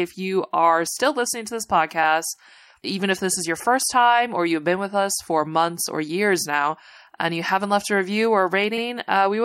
If you are still listening to this podcast, even if this is your first time or you've been with us for months or years now and you haven't left a review or a rating, uh, we